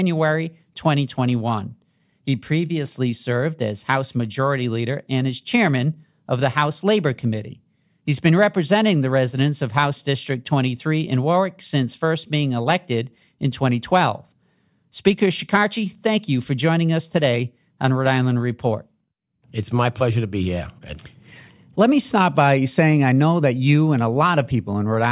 January 2021. He previously served as House Majority Leader and as Chairman of the House Labor Committee. He's been representing the residents of House District 23 in Warwick since first being elected in 2012. Speaker Shekarchi, thank you for joining us today on Rhode Island Report. It's my pleasure to be here. Let me stop by saying I know that you and a lot of people in Rhode